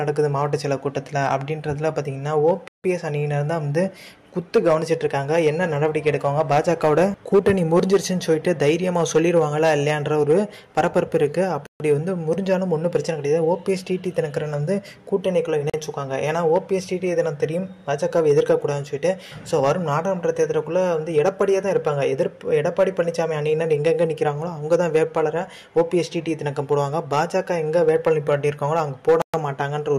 நடக்குது மாவட்ட செயலாளர் கூட்டத்தில் அப்படின்றதுல பார்த்திங்கன்னா ஓபிஎஸ் அணியினர் தான் வந்து குத்து கவனிச்சிட்டு இருக்காங்க என்ன நடவடிக்கை எடுக்கவங்க பாஜகவோட கூட்டணி முறிஞ்சிருச்சுன்னு சொல்லிட்டு தைரியமாக சொல்லிடுவாங்களா இல்லையான்ற ஒரு பரபரப்பு இருக்குது அப்படி வந்து முறிஞ்சாலும் ஒன்றும் பிரச்சனை கிடையாது ஓபிஎஸ் டிடி தினகரன் வந்து கூட்டணிக்குள்ளே இணைச்சுக்காங்க ஏன்னா ஓபிஎஸ் டிடி தினம் தெரியும் பாஜகவை எதிர்க்கக்கூடாதுன்னு சொல்லிட்டு ஸோ வரும் நாடாளுமன்ற தேர்தலுக்குள்ளே வந்து எடப்பாடியாக தான் இருப்பாங்க எதிர்ப்பு எடப்பாடி பழனிசாமி அணியினர் எங்கெங்கே நிற்கிறாங்களோ அவங்க தான் வேட்பாளரை ஓபிஎஸ் டிடி தினக்கம் போடுவாங்க பாஜக எங்கே வேட்பாளர் பண்ணியிருக்காங்களோ அங்கே போட மாட்டாங்கன்ற